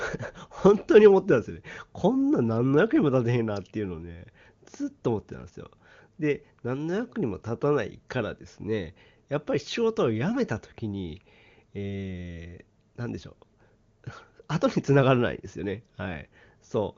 本当に思ってたんですよね。こんな何の役にも立てへんなっていうのをね、ずっと思ってたんですよ。で、何の役にも立たないからですね、やっぱり仕事を辞めた時に、えー、何でしょう。後につながらないんですよね。はい。そ